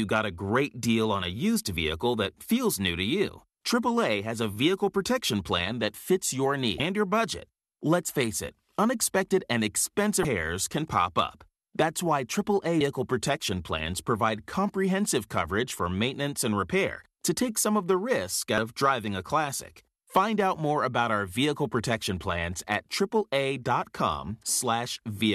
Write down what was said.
got a great deal on a used vehicle that feels new to you, AAA has a vehicle protection plan that fits your needs and your budget. Let's face it, unexpected and expensive repairs can pop up. That's why AAA vehicle protection plans provide comprehensive coverage for maintenance and repair to take some of the risk out of driving a classic. Find out more about our vehicle protection plans at AAA.com slash vehicle